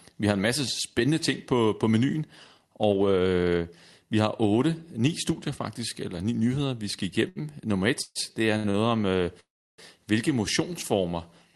vi har en masse spændende ting på, på menuen, og øh, vi har otte, ni studier faktisk, eller ni nyheder, vi skal igennem. Nummer et, det er noget om, øh, hvilke motionsformer